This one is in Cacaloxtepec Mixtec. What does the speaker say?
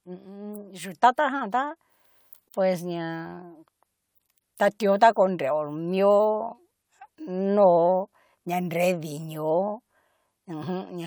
yú tatajan tá pues ña. tatio ta konreo, mio no'o, ña nre dinio hu u un. ña